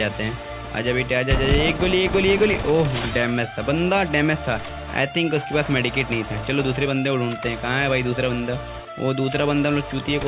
जाते हैं आजा बेटे आजा आजा एक गोली एक गोली एक गोली ओह डैमेज था बंदा डैमेज था आई थिंक उसके पास मेडिकेट नहीं था चलो दूसरे बंदे को ढूंढते हैं कहाँ है भाई दूसरा बंदा वो दूसरा बंदा हम मतलब लोग चूतिए को